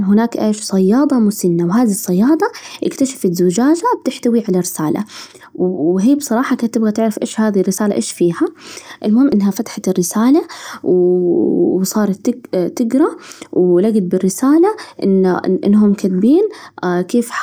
هناك إيش؟ صيادة مسنّة، وهذه الصيادة اكتشفت زجاجة تحتوي على رسالة، وهي بصراحة كانت تبغى تعرف إيش هذه الرسالة، إيش فيها؟ المهم إنها فتحت الرسالة وصارت تجرأ، ولجت بالرسالة إنهم كاتبين كيف